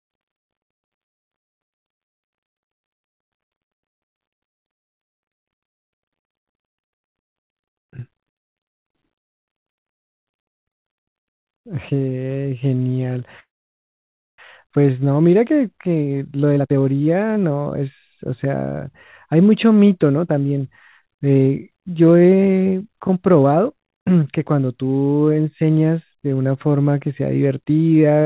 Je- genial. Pues no, mira que, que lo de la teoría no es, o sea, hay mucho mito, ¿no? También. Eh, yo he comprobado que cuando tú enseñas de una forma que sea divertida,